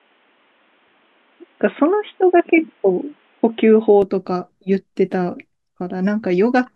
なんかその人が結構呼吸法とか言ってたから、なんかヨガっ